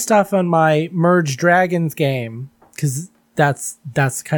stuff on my Merge Dragons game, because that's that's the kind